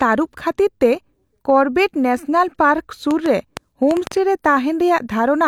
ᱛᱟᱹᱨᱩᱵᱽ ᱠᱷᱟᱹᱛᱤᱨᱛᱮ Corbett national park ᱥᱩᱨ ᱨᱮ ᱦᱳᱢᱮᱥᱴᱮ ᱨᱮ ᱛᱟᱦᱮᱱ ᱨᱮᱭᱟᱜ ᱫᱷᱟᱨᱚᱱᱟ